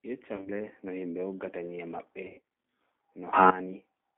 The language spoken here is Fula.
Yeccam le no himɓe woggata nyi'e maɓɓe no haanɗi